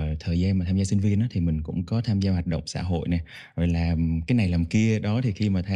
thời gian mà tham gia sinh viên đó, thì mình cũng có tham gia hoạt động xã hội này rồi làm cái này làm kia đó thì khi mà tham